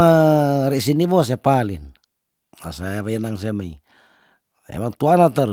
rei sini bo se palin esaya wenang se mei ewa tuana terus